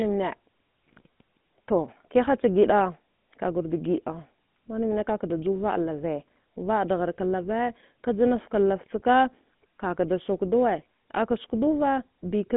mine to, ki ha cha giɗa, ka gur da giɗa, ka gur ju va'e lave, vaa daghar ka lave de, kafenghar ka lave chka ka ka da saku dwe, a ka da suk du va bi ka